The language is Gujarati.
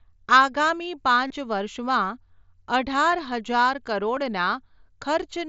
આગામી પાંચ વર્ષમાં, અઢાર હજાર કરોડના, ખર્ચનું